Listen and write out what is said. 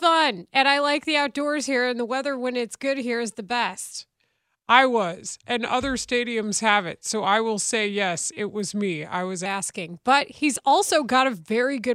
fun and I like the outdoors here, and the weather when it's good here is the best. I was, and other stadiums have it. So I will say, yes, it was me. I was asking. But he's also got a very good